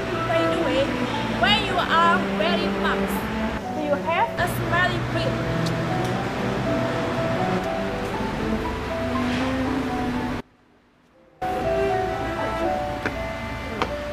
some very marks. Do you have a smelly face?